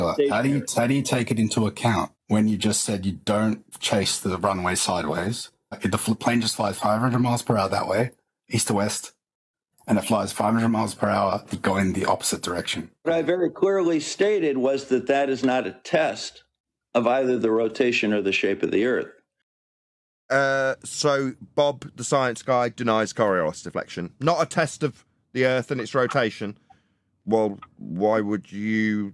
out. How do you how do you take it into account when you just said you don't chase the runway sideways? the plane just flies 500 miles per hour that way, east to west, and it flies 500 miles per hour going the opposite direction. What I very clearly stated was that that is not a test of either the rotation or the shape of the Earth. Uh, so Bob, the science guy, denies Coriolis deflection. Not a test of the Earth and its rotation. Well, why would you,